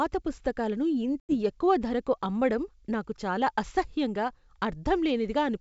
పాత పుస్తకాలను ఇంత ఎక్కువ ధరకు అమ్మడం నాకు చాలా అసహ్యంగా, అర్ధంలేనిదిగా